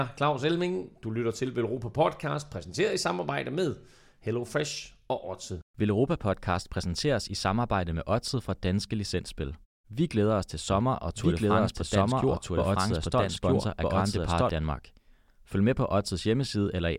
Claus Elming. Du lytter til Velropa Podcast, præsenteret i samarbejde med HelloFresh og Otze. Velropa Podcast præsenteres i samarbejde med Otze fra Danske Licensspil. Vi glæder os til sommer og Tour de France på dansk jord, hvor Otze er stolt sponsor af Grand Depart Danmark. Følg med på Otzes hjemmeside eller i